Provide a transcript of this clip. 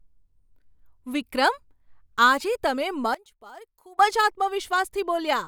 વિક્રમ! આજે તમે મંચ પર ખૂબ જ આત્મવિશ્વાસથી બોલ્યા.